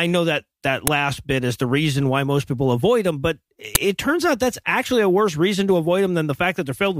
know that that last bit is the reason why most people avoid them, but it turns out that's actually a worse reason to avoid them than the fact that they're filled